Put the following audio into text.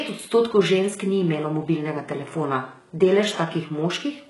odstotkov žensk ni imelo mobilnega telefona, delež takih moških